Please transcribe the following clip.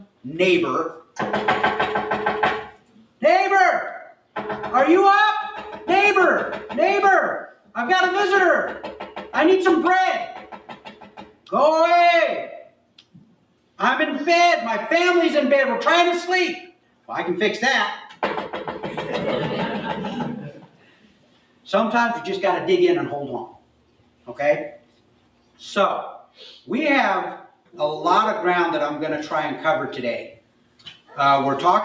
neighbor. Neighbor! Are you up? Neighbor! Neighbor! I've got a visitor! I need some bread! Go away! I'm in bed! My family's in bed! We're trying to sleep! Well, I can fix that. Sometimes you just got to dig in and hold on okay? So, we have a lot of ground that I'm going to try and cover today. Uh, we're talking